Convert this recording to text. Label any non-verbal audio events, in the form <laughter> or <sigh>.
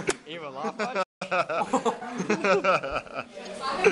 you <laughs> even laugh much? <laughs> <laughs>